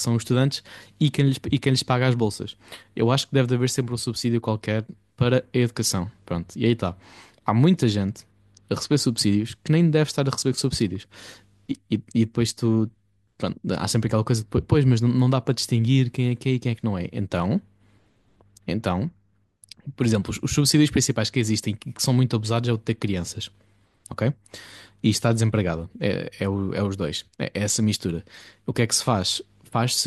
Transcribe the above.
são os estudantes e quem lhes, e quem lhes paga as bolsas. Eu acho que deve haver sempre um subsídio qualquer para a educação, pronto, e aí está. Há muita gente a receber subsídios que nem deve estar a receber subsídios. E, e- e depois tu. Pronto, há sempre aquela coisa, depois pois, mas não, não dá para distinguir quem é que é e quem é que não é. Então, então, por exemplo, os, os subsídios principais que existem e que que são muito abusados é o de ter crianças, ok? E estar desempregado. É, é, o- é os dois. É, é essa mistura. O que é que se faz? Faz-se